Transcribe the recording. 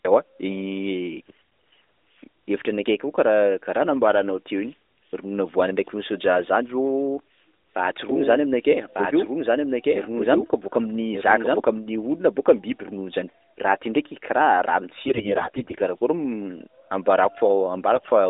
Ewa i hevitra nakahy koa karaha nambaranao tio iny, ronono ovana ndraiky sôza zany zio, ah tsy ronono zany aminakahy ai, bokeo ronono zany boaka aminy zaka boaka aminy olona, boaka aminy biby ronono zany, raha ty ndraiky karaha ranon-tsira i raha ty, de karakory moa ambarako ambarako fa